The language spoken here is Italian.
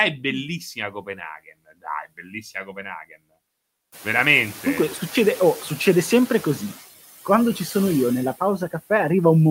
è bellissima Copenaghen, dai, bellissima Copenaghen. Veramente. Dunque, succede, oh, succede sempre così. Quando ci sono io nella pausa caffè arriva un